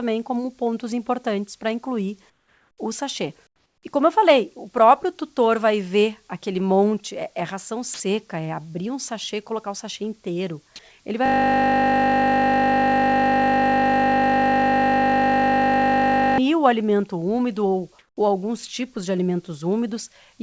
também como pontos importantes para incluir o sachê. E como eu falei, o próprio tutor vai ver aquele monte, é, é, ração seca, é abrir um sachê e colocar o sachê inteiro. Ele vai definir o alimento úmido ou, ou, alguns tipos de alimentos úmidos